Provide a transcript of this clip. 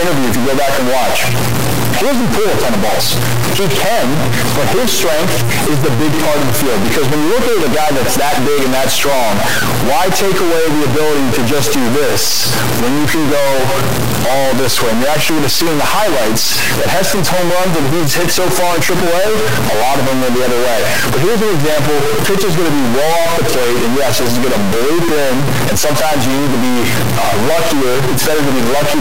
interview, if you go back and watch, he doesn't pull a ton of balls. He can, but his strength is the big part of the field. Because when you look at it, a guy that's that big and that strong, why take away the ability to just do this when you can go all this way. And you're actually going to see in the highlights that Heston's home runs that he's hit so far in AAA, a lot of them are the other way. But here's an example pitch is going to be well off the plate. And yes, this is going to bloop in. And sometimes you need to be uh, luckier. It's better to be lucky